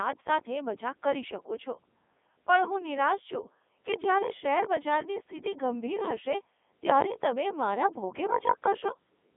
જાત સાથે મજાક કરી શકો છો, પણ હું નિરાશ છું કે જ્યારે શેરબજારની સ્થિતિ ગંભીર હશે ત્યારે તમે મારા ભોગે મજાક કરશો.